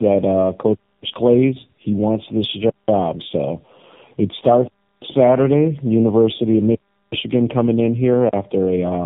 that uh, Coach Claeys, he wants this job. So it starts Saturday. University of Michigan coming in here after a. Uh,